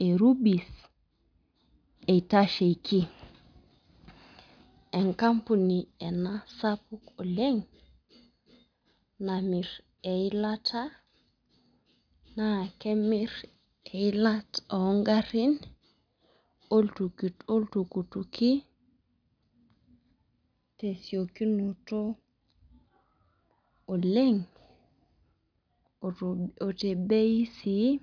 eh Rubis eitasheiki. Enkampuni ena sapuk oleng namir eilata naa kemir ilat oo garin oltukutuki tesiokinoto oleng otebei sii